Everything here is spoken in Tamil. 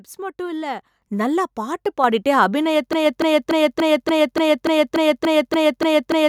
மட்டுமில்ல, நல்லா பாட்டு பாடிட்டே அபிநயத்தோட